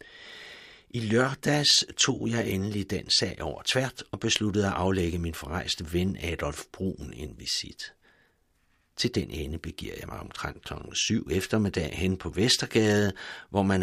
I lørdags tog jeg endelig den sag over tvært og besluttede at aflægge min forrejste ven Adolf Brun en visit. Til den ende begiver jeg mig omtrent kl. 7 eftermiddag hen på Vestergade, hvor man